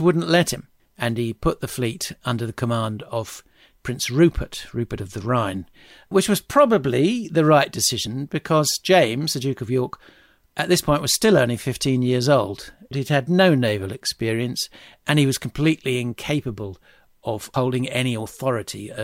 wouldn't let him, and he put the fleet under the command of Prince Rupert, Rupert of the Rhine, which was probably the right decision because James, the Duke of York, at this point was still only 15 years old. He'd had no naval experience and he was completely incapable of holding any authority